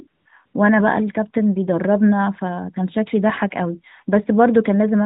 وانا بقى الكابتن بيدربنا فكان شكلي ضحك قوي بس برضو كان لازم